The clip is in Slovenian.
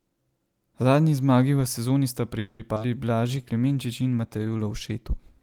Zadnji zmagi v sezoni sta pripadli Blaži Klemenčič in Mateju Lovšetu.